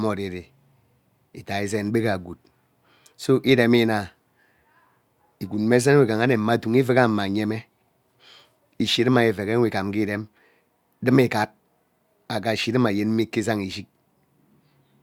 oriri idai ezen gbegha gwood so iremina igwin mme ezen we ighaha nun adugee iveg aureng ayeme, ishi ruma iveg nwe igham ngeeirem ruma igat agha ashin runa ayen ike izang ishig,